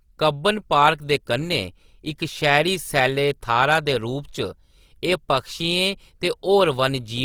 Cubbon park दे कन्नै इक शैह्‌‌‌री सैले थाह्‌‌‌र दे रूप च, एह्‌‌ पक्षियें ते होर वन्यजीवें